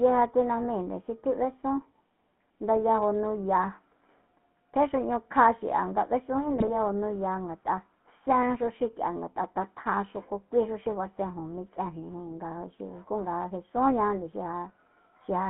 nguije kui najmínde xi tjib'esun ndayajo nuya tjexu'ñukja xi'a nga b'esúnji ndayajo nuya ngat'a sénxu xik'ia ngat'a tjatjaxu ku kuixu xi basenjo mi´kienjnijin nga ja xi ku nga ja jesúnñajande xija- xija